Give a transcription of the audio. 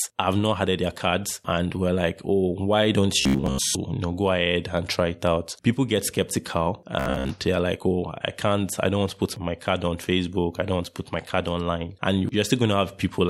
have not added their cards and we're like, oh, why don't you want to you know, go ahead and try it out? People get skeptical and they're like, oh, I can't, I don't want to put my card on Facebook. I don't want to put my card online. And you're still going to have people